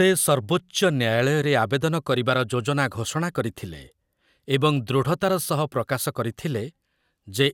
ସର୍ବୋଚ୍ଚ ନ୍ୟାୟାଳୟରେ ଆବେଦନ କରିବାର ଯୋଜନା ଘୋଷଣା କରିଥିଲେ, ଏବଂ ଦୃଢ଼ତାର ସହ ପ୍ରକାଶ କରିଥିଲେ ଯେ